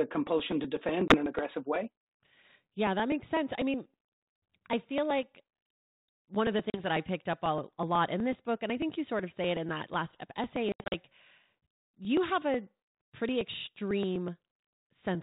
a compulsion to defend an aggressive way. Yeah, that makes sense. I mean, I feel like one of the things that I picked up a, a lot in this book, and I think you sort of say it in that last essay, is like you have a pretty extreme sense